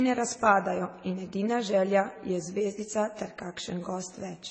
razpadajo in edina želja je zvezdica ter kakšen gost več.